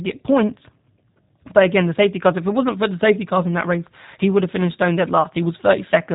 get points. But again, the safety cars, if it wasn't for the safety cars in that race, he would have finished stone dead last. He was 30 seconds